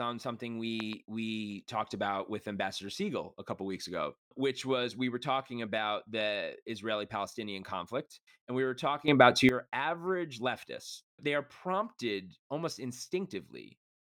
on something we we talked about with Ambassador Siegel a couple weeks ago, which was we were talking about the Israeli-Palestinian conflict, and we were talking about to your average leftist, they are prompted almost instinctively